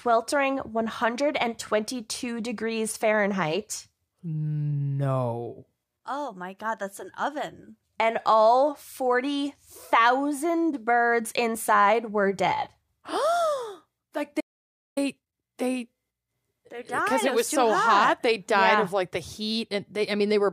sweltering 122 degrees Fahrenheit. No. Oh my God, that's an oven. And all 40,000 birds inside were dead. like they they they died because it was, so hot. hot. They died yeah. of like the heat, and they I mean they were